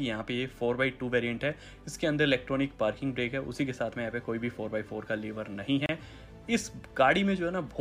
कि यहाँ पे ये फोर बाई टू वेरियंट है इसके अंदर इलेक्ट्रॉनिक पार्किंग ब्रेक है उसी के साथ में यहाँ पे कोई भी फोर बाई फोर का लीवर नहीं है इस गाड़ी में जो है ना